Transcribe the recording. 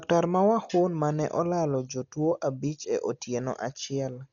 Laktar ma Wuhan ma ne olalo jotuo abich e otieno achiel.